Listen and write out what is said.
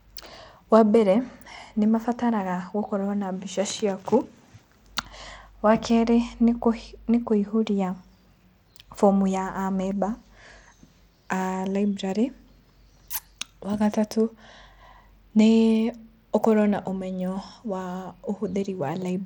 Wambere nĩmabataraga gũkorwo na mbica ciaku. Wakerĩ nĩkũihũria form ya amemba a library. Wagatatũ nĩ ũkorwo na ũmenyo wa ũhũthĩri wa